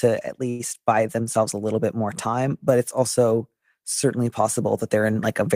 to at least buy themselves a little bit more time. But it's also certainly possible that they're in like a